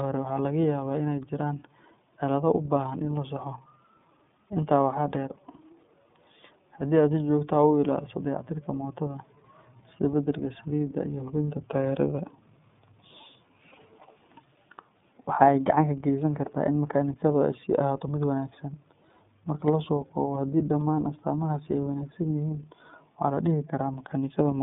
hore, waxaa laga yaabaa in ay jiraan cilado u baahan in la saxo. Intaa waxaa dheer, haddii aad si joogto ah u ilaaliso dayactirka mootoada, sida beddelka saliidda iyo hubinta taayirrada, waxa ay gacan ka geysan kartaa in makaanikadu ay sii ahaato mid wanaagsan. Marka la soo koobo, haddii dhammaan astaamahaasi ay wanaagsan yihiin, waxaa la dhihi karaa makaanikada